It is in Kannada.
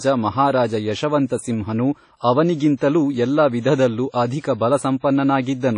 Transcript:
ಮಹಾರಾಜಾ ಯಶವಂತಸಿಂಹನು ಅವನಿಗಿಂತಲೂ ಎಲ್ಲ ವಿಧದಲ್ಲೂ ಅಧಿಕ ಬಲಸಂಪನ್ನನಾಗಿದ್ದನು